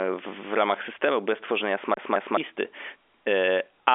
w ramach systemu bez tworzenia smart listy. E,